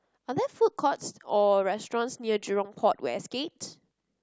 are there food courts or restaurants near Jurong Port West Gate